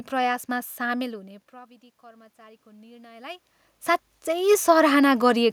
प्रयासमा सामेल हुने प्रविधि कर्मचारीको निर्णयलाई साँच्चै सराहना गरिएको